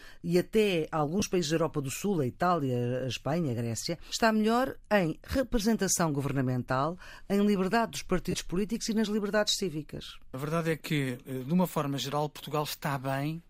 e até alguns países da Europa do Sul, a Itália, a Espanha, a Grécia. Está melhor em representação governamental, em liberdade dos partidos políticos e nas liberdades cívicas. A verdade é que, eh, de uma forma geral, Portugal está bem